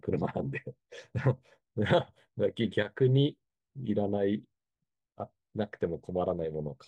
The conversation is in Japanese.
車なんで。だ逆にいらない、あ、なくても困らないものを買